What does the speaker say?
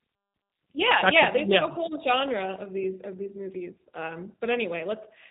yeah, yeah. there's yeah. like a whole genre of these of these movies. Um, but anyway, let